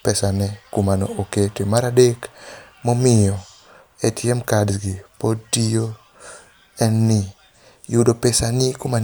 pesane kuma ne okete. Mar adeg, momiyo ATM kads gi pod tiyo en ni yudo pesani kumane